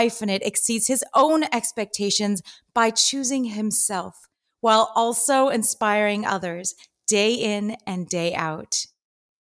hyphenate exceeds his own expectations by choosing himself while also inspiring others day in and day out.